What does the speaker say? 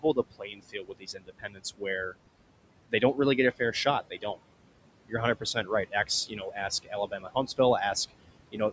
the playing field with these independents where they don't really get a fair shot? They don't you're 100% right. Ask, you know, ask Alabama Huntsville, ask, you know,